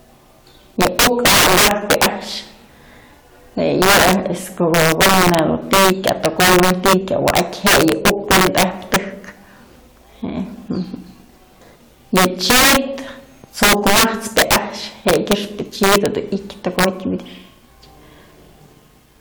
Yë uk awantakë yë a'ax jue yë este në ko'o we'en dun ti'i kya tëkoy we'en ti'i kya wa'atyë y yë uk kuenda ajpyë tëjk yë chid t'suk mat'spë a'ax jekyëxpë yë chid du i'ityë tekotyë.